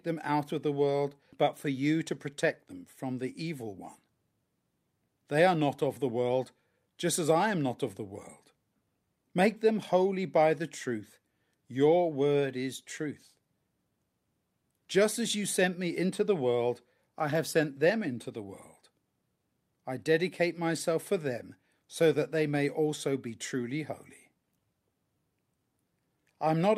them out of the world, but for you to protect them from the evil one. They are not of the world, just as I am not of the world. Make them holy by the truth. Your word is truth. Just as you sent me into the world, I have sent them into the world. I dedicate myself for them so that they may also be truly holy. I'm not